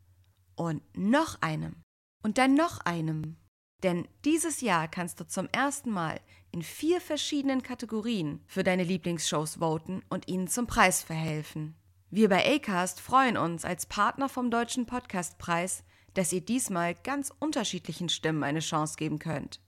Und noch einem. Und dann noch einem. Denn dieses Jahr kannst du zum ersten Mal in vier verschiedenen Kategorien für deine Lieblingsshows voten und ihnen zum Preis verhelfen. Wir bei Acast freuen uns als Partner vom Deutschen Podcastpreis, dass ihr diesmal ganz unterschiedlichen Stimmen eine Chance geben könnt.